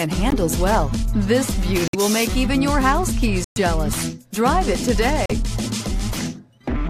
and handles well. This beauty will make even your house keys jealous. Drive it today.